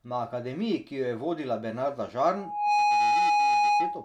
Na akademiji, ki jo je vodila Bernarda Žarn, so podelili tudi deset